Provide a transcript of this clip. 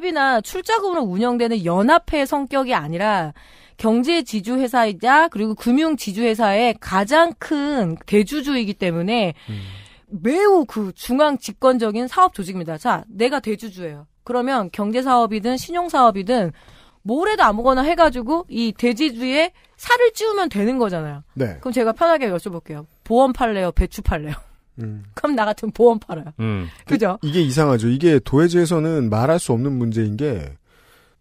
회비나 출자금으로 운영되는 연합회 성격이 아니라 경제 지주 회사이자 그리고 금융 지주 회사의 가장 큰 대주주이기 때문에 음. 매우 그 중앙 집권적인 사업 조직입니다. 자, 내가 대주주예요. 그러면 경제 사업이든 신용 사업이든 뭐래도 아무거나 해가지고 이 대지주의 살을 찌우면 되는 거잖아요. 네. 그럼 제가 편하게 여쭤볼게요. 보험 팔래요? 배추 팔래요? 음. 그럼 나 같은 보험 팔아요. 음. 그죠? 이게 이상하죠. 이게 도해제에서는 말할 수 없는 문제인 게